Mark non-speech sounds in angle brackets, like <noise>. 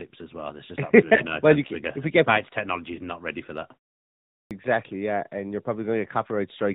clips as well. There's just <laughs> absolutely no. well, you, if we get Bytes technology is not ready for that. Exactly, yeah, and you're probably going to get copyright strikes